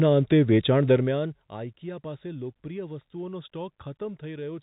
અંતે વેચાણ દરમિયાન આઇકિયા પાસે લોકપ્રિય વસ્તુઓનો સ્ટોક ખતમ થઈ રહ્યો